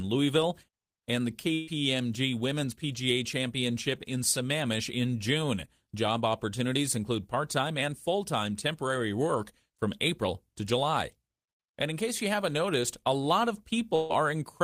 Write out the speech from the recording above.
Louisville, and the KPMG Women's PGA Championship in Sammamish in June. Job opportunities include part time and full time temporary work from April to July. And in case you haven't noticed, a lot of people are